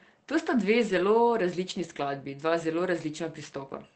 To sta dve zelo različni skladbi, dva zelo različna pristopa.